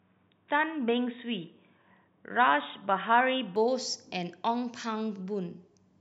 Tan Beng Swee Rash Behari Bose and Ong Pang Boon